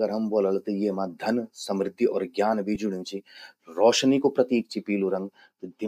अगर हम ब्वोलला त येमा धन, समृद्धि अर ज्ञान भी जुड्यूं चि। रौशनी कू प्रतीक चि पीलू रंग। त